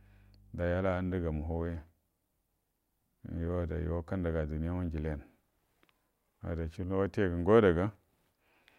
dai ala andəgamu hugui yo ada yo kənəga duniyama ujiliyanə adashul wuze ngo adaga